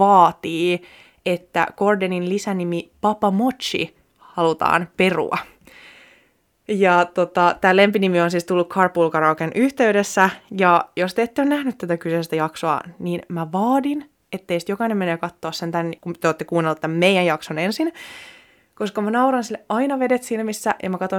vaatii, että Gordonin lisänimi Papa Mochi halutaan perua. Ja tota, tämä lempinimi on siis tullut Carpool Karaoken yhteydessä, ja jos te ette ole nähnyt tätä kyseistä jaksoa, niin mä vaadin, että teistä jokainen menee katsoa sen tämän, kun te olette kuunnelleet tämän meidän jakson ensin, koska mä nauran sille aina vedet silmissä ja mä katson